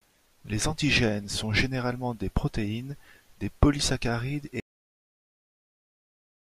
Les antigènes sont généralement des protéines, des polysaccharides et